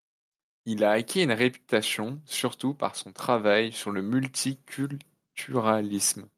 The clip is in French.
Il a acquis une réputation surtout par son travail sur le multiculturalisme.